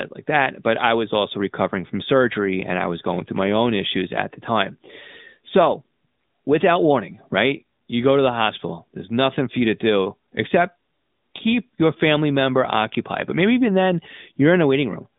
that, like that. But I was also recovering from surgery and I was going through my own issues at the time. So, without warning, right? You go to the hospital. There's nothing for you to do except keep your family member occupied. But maybe even then, you're in a waiting room.